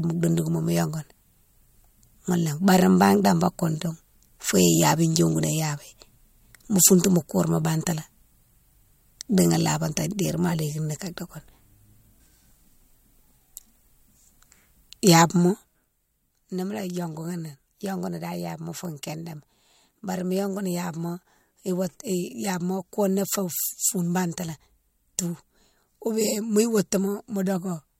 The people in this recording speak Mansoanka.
dimo dondokouma mo yongouni ghounné, bari banne dambane koudoun fo iyabé diongouné iyabe, mo fountou mo kourma batala dighi labaté déri ma dékimi ka dokéni. iyabe ma, ni mola diongouni ni, yongouni dane iyabe ma fou kindéma, bari mo yongouni iyabema iyabema kone fé foune batalé tou oubien mo woutouma mo doké.